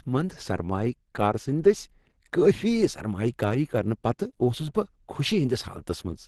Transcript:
مند سرمایہ كار سٕندۍ دٔسۍ کٲفی سرمایہ کٲری کرنہٕ پتہٕ اوسُس بہٕ خوشی ہنٛدِس حالتس منٛز۔